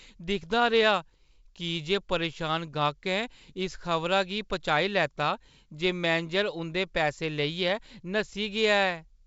दिखदा रेहा की जे परेशान गाह्कें इस खबरा गी पचाई लैता जे मैनेजर उंʼदे पैसे लेइयै नस्सी गेआ ऐ।